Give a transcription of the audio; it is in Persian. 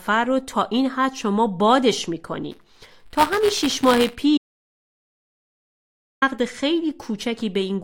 نفر رو تا این حد شما بادش میکنین تا همین شیش ماه پیش نقد خیلی کوچکی به این